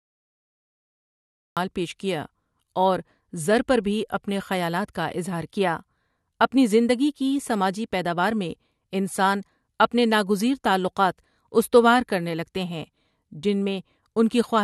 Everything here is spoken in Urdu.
اجمال پیش کیا اور زر پر بھی اپنے خیالات کا اظہار کیا اپنی زند گی کی سماجی پیداوار میں انسان اپنے ناگزیر تعلقات استو ار کر نے لگتے ہیں جن میں ان کی